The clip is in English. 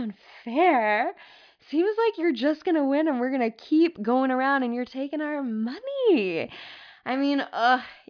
unfair. Seems like you're just going to win and we're going to keep going around and you're taking our money. I mean, ugh,